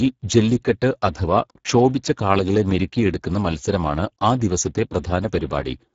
ജല്ലിക്കെട്ട് അഥവാ ക്ഷോഭിച്ച കാളകളെ മെരുക്കിയെടുക്കുന്ന മത്സരമാണ് ആ ദിവസത്തെ പ്രധാന പരുപാടി.